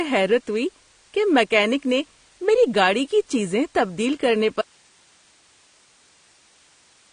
حیرت ہوئی کہ میکینک نے میری گاڑی کی چیزیں تبدیل کرنے پر